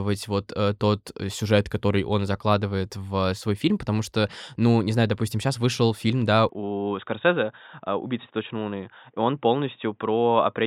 вот э, тот э, сюжет, который он закладывает вкладывает в свой фильм, потому что, ну, не знаю, допустим, сейчас вышел фильм, да, у Скорсезе а, «Убийца Восточной Луны», и он полностью про